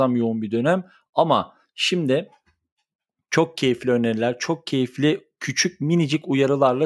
yoğun bir dönem ama şimdi çok keyifli öneriler, çok keyifli küçük minicik uyarılarla